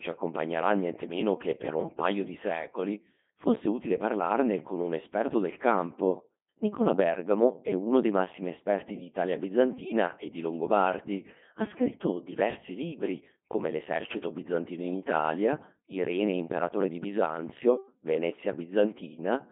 ci accompagnerà niente meno che per un paio di secoli, fosse utile parlarne con un esperto del campo. Nicola Bergamo è uno dei massimi esperti di Italia bizantina e di Longobardi, ha scritto diversi libri, come L'esercito bizantino in Italia, Irene imperatore di Bisanzio, Venezia bizantina